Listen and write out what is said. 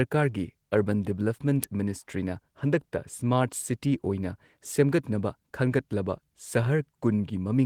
ꯁꯔꯀꯥꯔꯒꯤ urban development ꯃꯤꯅꯤꯁꯇ꯭ꯔꯤꯅ ꯍꯟꯗꯛꯇ ꯁ꯭ꯃꯥꯔꯠ ꯁꯤꯇꯤ ꯑꯣꯏꯅ ꯁꯦꯝꯒꯠꯅꯕ ꯈꯟꯒꯠꯂꯕ ꯁꯍꯔ ꯀꯨꯟꯒꯤ ꯃꯃꯤꯡ